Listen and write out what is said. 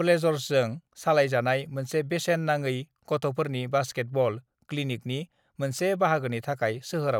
ब्लेज़र्सजों सालायजानाय मोनसे बेसेन नाङै गथफोरनि बास्केटबल क्लिनिकनि मोनसे बाहागोनि थाखाय सोहोराव